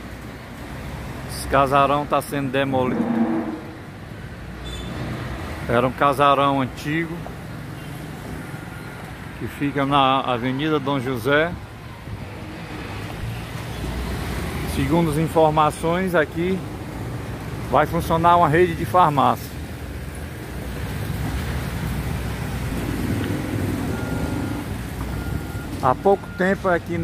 Esse casarão está sendo demolido Era um casarão antigo Que fica na Avenida Dom José Segundo as informações aqui Vai funcionar uma rede de farmácia Há pouco tempo aqui é